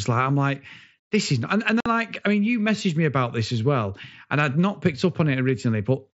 like. I'm like this is not. And, and then, like, I mean, you messaged me about this as well, and I'd not picked up on it originally, but